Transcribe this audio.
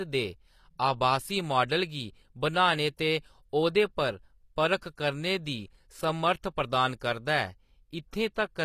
दे आभासी माडल गी बनाने ते ओह्दे पर परख करने दी समर्थ प्रदान करदा ऐ, इत्थें तक्कर